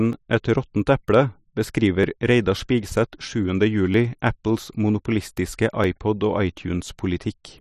«Et råttent eple» beskriver Reidar Spigseth 7. juli Apples monopolistiske iPod- og iTunes-politikk.